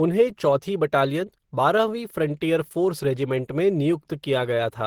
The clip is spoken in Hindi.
उन्हें चौथी बटालियन, बारहवीं फ़्रंटियर फ़ोर्स रेजिमेंट में नियुक्त किया गया